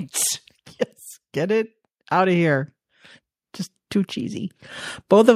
Yes, get it out of here too cheesy. Both of